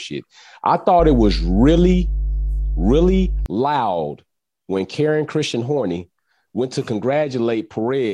I thought it was really, really loud when Karen Christian Horney went to congratulate Perez